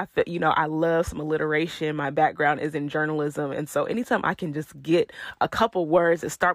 feel, you know, I love some alliteration. My background is in journalism. And so anytime I can just get a couple words that start